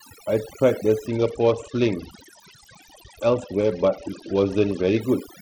I tried the Singapore Sling elsewhere but it wasn't very good